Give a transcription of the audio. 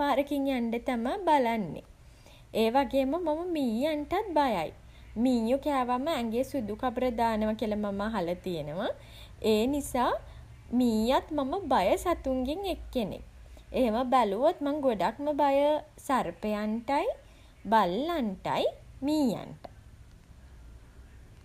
පාරකින් යන්ඩ තමා බලන්නේ. ඒ වගේම මම මීයන්ටත් බයයි. මීයෝ කෑවම ඇඟේ සුදු කබර දානවා කියලා මම අහල තියෙනවා. ඒ නිසා මීයත් මම බය සතුන්ගෙන් එක්කෙනෙක්. එහෙම බැලුවොත් මම ගොඩක්ම බය සර්පයන්ටයි බල්ලන්ටයි මීයන්ටයි.